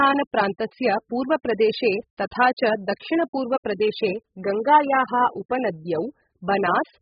प्रान्तस्य पूर्वप्रदेशे तथा च दक्षिणपूर्वप्रदेशे गङ्गायाः उपनद्यौ बनास्